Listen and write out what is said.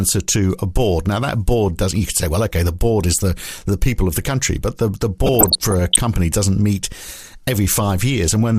answer to a board. Now that board doesn't. You could say, well, okay, the board is the the people of the country, but the the board for a company doesn't meet every five years. And when